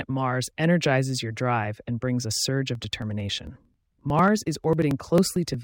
Mars energizes your drive and brings a surge of determination. Mars is orbiting closely to